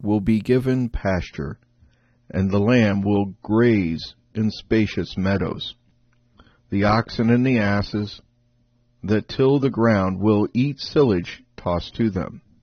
will be given pasture, and the lamb will graze in spacious meadows. The oxen and the asses that till the ground will eat silage tossed to them,